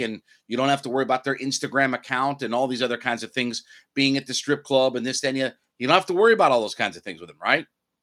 and you don't have to worry about their Instagram account and all these other kinds of things being at the strip club and this, that, and the you don't have to worry about all those kinds of things with him, right?